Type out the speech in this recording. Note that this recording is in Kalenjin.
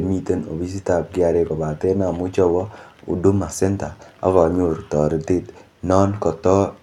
oleimiten ofisit ap kra kopaten amuchi awa akoi huduma center akanyoru toretet non kotoboishe